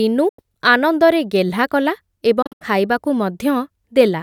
ରିନୁ, ଆନନ୍ଦରେ ଗେହ୍ଲା କଲା, ଏବଂ ଖାଇବାକୁ ମଧ୍ୟ ଦେଲା ।